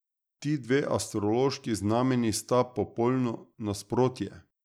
Ti dve astrološki znamenji sta popolno nasprotje.